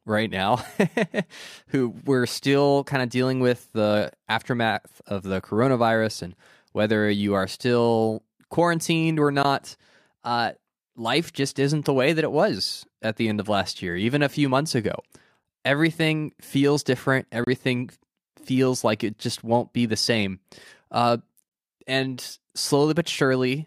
right now who we're still kind of dealing with the aftermath of the coronavirus and whether you are still quarantined or not, uh, life just isn't the way that it was at the end of last year, even a few months ago. Everything feels different. Everything feels like it just won't be the same. Uh, and slowly but surely,